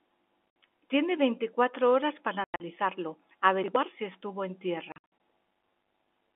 tiene veinticuatro horas para analizarlo, averiguar si estuvo en tierra